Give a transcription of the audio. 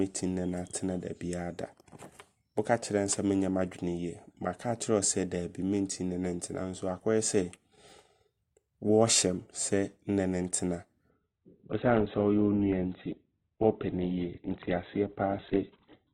mɛtim ne no atena da biaa da. Wokakyerɛmm sɛ me nyɛ m'adwene yie. Maka akyerɛ wo sɛ daabi, mentim ne no ntena. Nso akɔyɛ sɛ wɔɔhyɛm sɛ nne no ntena. Ɛsiane sɛ ɔyɛ wo nua nti wɔɔpɛ ne yie. Nte aseɛ paa sɛ